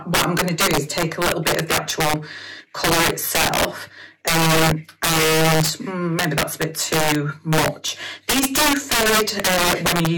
what I'm going to do is take a little bit of the actual colour itself um, and maybe that's a bit too much. These do fade uh, when you're